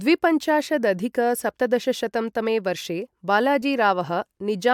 द्विपञ्चाशदधिक सप्तदशशतं तमे वर्षे, बालाजीरावः